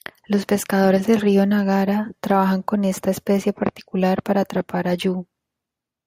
Los pescadores del río Nagara trabajan con esta especie particular para atrapar "ayu".